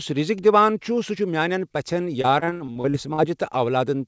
رزق دِوان چھُ، سُہ چھُ میانین پژھیٛن، یارن، مٲلس ماجہ تہٕ اولادن